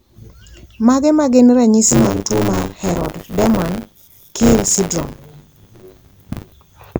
Mage magin ranyisi mag tuo mar Harrod Doman Keele syndrome?